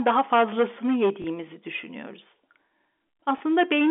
daha fazlasını yediğimizi düşünüyoruz. Aslında beyni